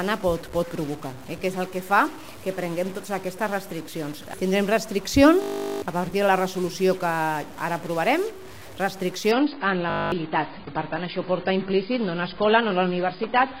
dana pot, pot provocar, eh? que és el que fa que prenguem totes aquestes restriccions. Tindrem restriccions a partir de la resolució que ara aprovarem, restriccions en la mobilitat i, per tant, això porta implícit no anar a escola, no a la universitat,